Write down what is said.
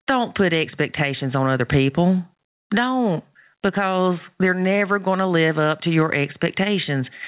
don't put expectations on other people. Don't because they're never going to live up to your expectations.